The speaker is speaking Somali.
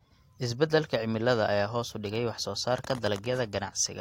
Isbeddelka cimilada ayaa hoos u dhigay wax soo saarka dalagyada ganacsiga.